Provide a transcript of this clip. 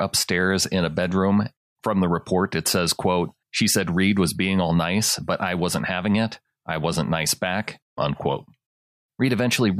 upstairs in a bedroom. From the report, it says, quote, she said Reed was being all nice, but I wasn't having it. I wasn't nice back, unquote. Reed eventually